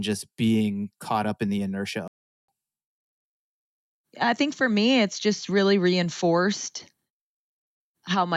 just being caught up in the inertia of I think for me, it's just really reinforced how much